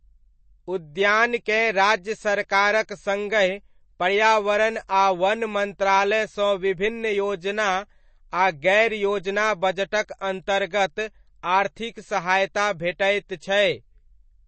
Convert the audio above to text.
उद्यानकेँ राज्य सरकारक सङ्गहि पर्यावरण आ वन मन्त्रालयसँ विभिन्न योजना आ गैर योजना बजटक अन्तर्गत आर्थिक सहायता भेटैत छै।